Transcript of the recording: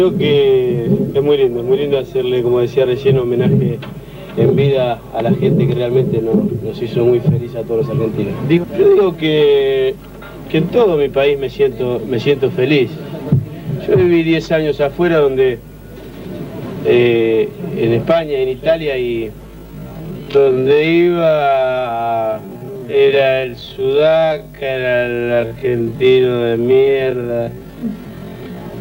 creo que es muy lindo, muy lindo hacerle, como decía recién, homenaje en vida a la gente que realmente nos, hizo muy feliz a todos los argentinos. yo digo que que en todo mi país me siento, me siento feliz. Yo viví 10 años afuera donde, eh, en España, en Italia, y donde iba era el sudaca, era el argentino de mierda.